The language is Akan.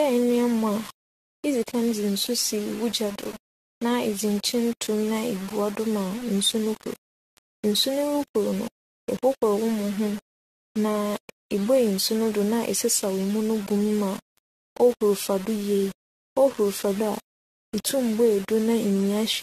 enoa emo a, idzi ka dze nsu si wo gya do na edze nkyen to mu na ibua do ma nsu no hur. Nsu no ruhur no, ehohor wo mo ho na ibuei nsu no do na esesaw emo no gu mu ma ohur fa do yie. Ohur fa do a, itum buei do na imia hwɛ.